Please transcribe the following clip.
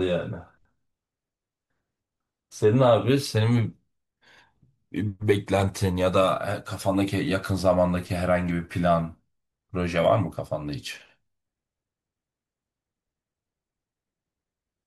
yani. Senin abi senin bir bir beklentin ya da e, kafandaki yakın zamandaki herhangi bir plan, proje var mı kafanda hiç?